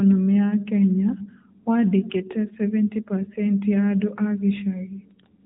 ikonomĩ ya Kenya, wandĩkĩte 70%ya andũ a gĩcagi